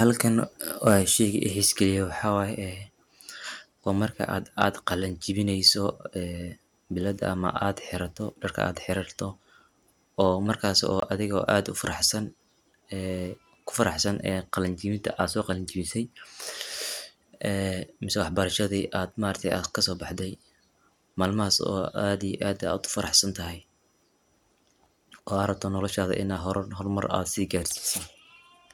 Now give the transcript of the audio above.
halkan wa shayga i xiisa galiya waxaa waye waa marka aad qalin jabineyso ee bilad ama aad xirato dharka aad xirato oo markas oo adiga oo aad u faraxsan ku faraxsan ee qalinjabinta aad so qalinjabise ee mise waxbarashadi aad ma aragtay aad kasobaxday malmahas oo aadi iyo aad u faraxsanatahy oo aa rabto nolashada ina a horumar si gaarsiso.